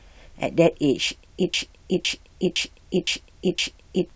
at that age IT